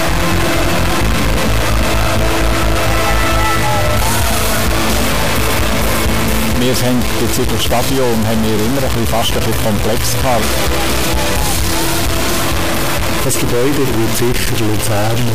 Wir haben bezüglich Stadion haben wir immer ein bisschen, fast ein bisschen komplex gehabt. Das Gebäude wird sicher Luzern und